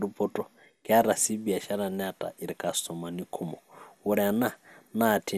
dupoto, keeta sii biashara neeta irkastomani kumok. ore ena naa